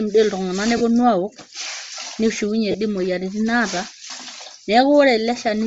dii iltung'anak neponu awok nishiunyie dii imoyiaritin naata neeku ore ele shani